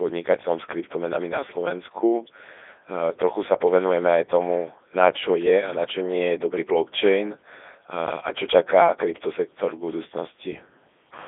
podnikateľom s kryptomenami na Slovensku. A trochu sa povenujeme aj tomu, na čo je a na čo nie je dobrý blockchain a, a čo čaká kryptosektor v budúcnosti.